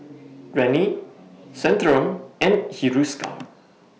Rene Centrum and Hiruscar